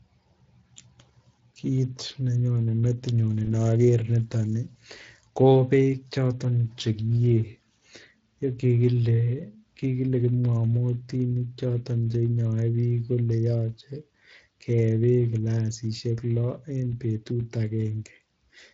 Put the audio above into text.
Kit nenyone metinyun Inoger ni ko bek choton Che kiyee kigile kipngamotinik choton Che inyoe bik kole yoche kee Bek kilasisiek lo en betut agenge